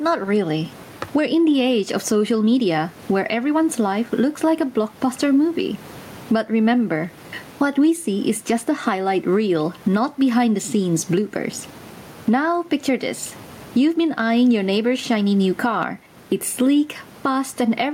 Not really. We're in the age of social media, where everyone's life looks like a blockbuster movie. But remember, what we see is just a highlight reel, not behind the scenes bloopers. Now, picture this you've been eyeing your neighbor's shiny new car. It's sleek, fast, and